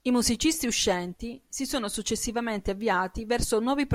I musicisti uscenti si sono successivamente avviati verso nuovi